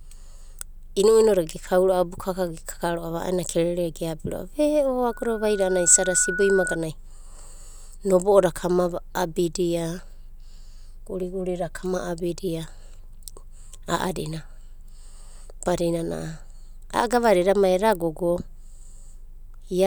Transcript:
inuinu gekau ro'ava abu kaka ge kaka ro'ava a'ananai kerereda geabi ro'ava. Ve'o agoda vaida a'ana isada sibo imaganai nobo'oda kama abidia, a'adina badinana a'a gavada edaniai eda gogo